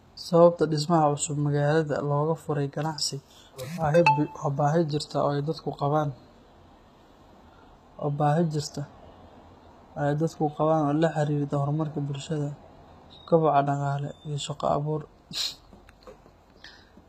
Sababta dhismaha cusub magaalada looga furo ganacsi waa baahi jirta oo ay dadku qabaan oo la xiriirta horumarka bulshada, koboca dhaqaale, iyo shaqo abuur.